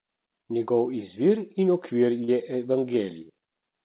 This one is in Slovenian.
Njegov izvir in okvir je evangelij.